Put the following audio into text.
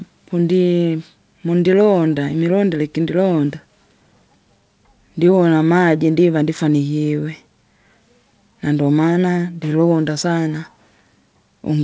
pondio, mundilonga imilondele ikindilonda, ndiwona amaji ndiva ndifanikiwe. Nandomana ndolonda sana,